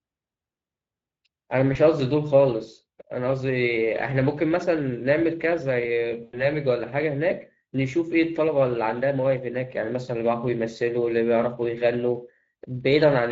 انا مش قصدي دول خالص انا قصدي احنا ممكن مثلا نعمل كذا زي برنامج ولا حاجه هناك نشوف ايه الطلبه اللي عندها مواهب هناك يعني مثلا اللي بيعرفوا يمثلوا اللي بيعرفوا يغنوا بعيدا عن